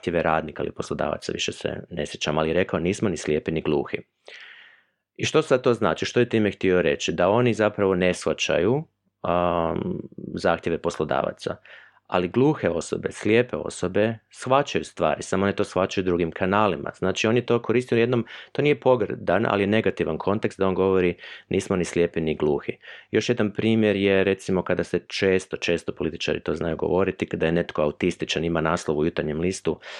radnika ili poslodavaca, više se ne sjećam, ali rekao nismo ni slijepi ni gluhi. I što sad to znači? Što je time htio reći? Da oni zapravo ne shvaćaju zahtjeve poslodavaca ali gluhe osobe, slijepe osobe shvaćaju stvari, samo ne to shvaćaju drugim kanalima. Znači oni to koristio u jednom, to nije dan ali je negativan kontekst da on govori nismo ni slijepi ni gluhi. Još jedan primjer je recimo kada se često, često političari to znaju govoriti, kada je netko autističan, ima naslov u jutarnjem listu